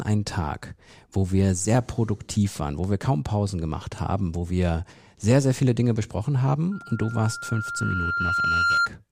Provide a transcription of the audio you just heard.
einen Tag, wo wir sehr produktiv waren, wo wir kaum Pausen gemacht haben, wo wir sehr, sehr viele Dinge besprochen haben und du warst 15 Minuten auf einmal weg.